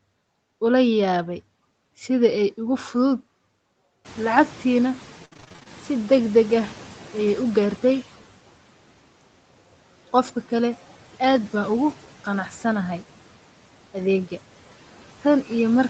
ulw yabay sida ay igu fudud lacagtii na si degdeh ah ay ugartay qofka kale, aad ayn ogu qanacsanahay adeeggan, tan iyo